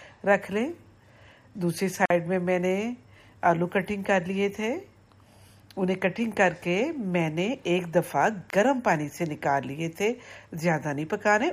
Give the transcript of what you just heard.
रख लें दूसरी साइड में मैंने आलू कटिंग कर लिए थे उन्हें कटिंग करके मैंने एक दफ़ा गर्म पानी से निकाल लिए थे ज़्यादा नहीं पकाने